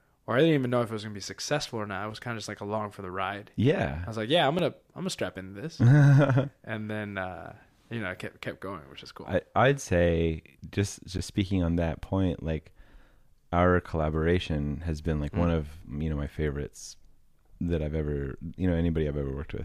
or I didn't even know if it was gonna be successful or not. I was kind of just like along for the ride. Yeah. I was like, yeah, I'm gonna I'm gonna strap into this, and then uh, you know, I kept kept going, which is cool. I, I'd say just just speaking on that point, like our collaboration has been like mm. one of you know my favorites that I've ever you know anybody I've ever worked with.